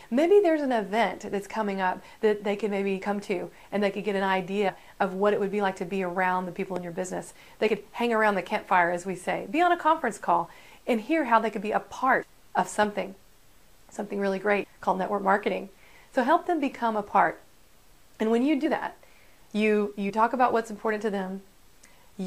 Maybe there's an event that's coming up that they could maybe come to and they could get an idea of what it would be like to be around the people in your business. They could hang around the campfire, as we say, be on a conference call and hear how they could be a part of something, something really great called network marketing. So help them become a part. And when you do that, you, you talk about what's important to them,